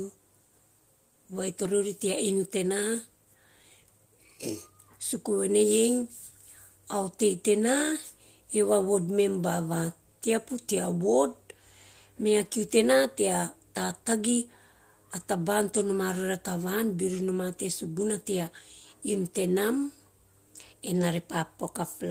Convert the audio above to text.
vai to rori tea inu tena, suku veneiei a otei tena eove a ward memba va teapu tea ward mea kiu tena tea tatagi a taba an to noma vori a tavan beori noma tea sugunna tea inu tenam ena re pa paku a